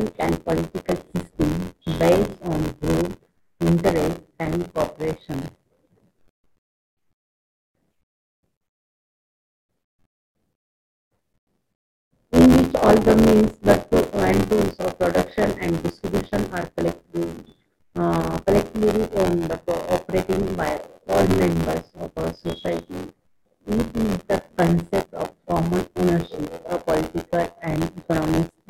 and political system based on group interest and corporations. in which all the means the two and tools of production and distribution are collectively uh, collectively owned the operating by all members of our society. It is the concept of common ownership, a political and economic